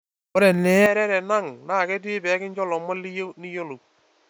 ORe niiye reren ang' naketii peeekincho lomon niyieu niyiolou.